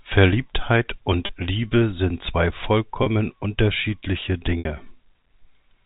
Verliebtheit und Liebe sind zwei vollkommen unterschiedliche Dinge.